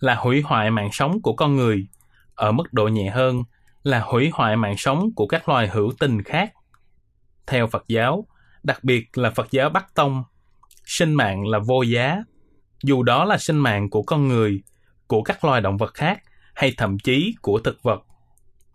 là hủy hoại mạng sống của con người, ở mức độ nhẹ hơn là hủy hoại mạng sống của các loài hữu tình khác. Theo Phật giáo, đặc biệt là Phật giáo Bắc Tông, sinh mạng là vô giá, dù đó là sinh mạng của con người, của các loài động vật khác hay thậm chí của thực vật